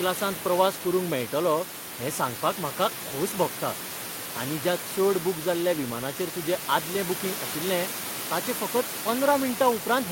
क्लासांत प्रवास करूंक मेळटलो हें सांगपाक म्हाका खोस भोगता आनी ज्या चड बूक जाल्ल्या विमानाचेर तुजें आदलें बुकींग आशिल्लें ताचे फकत पंदरा मिनटां उपरांत